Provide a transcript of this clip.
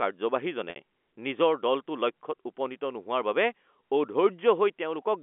কাৰ্যবাহীজনে নিজৰ দলটো লক্ষ্যত উপনীত নোহোৱাৰ বাবে অধৈৰ্য হৈ তেওঁলোকক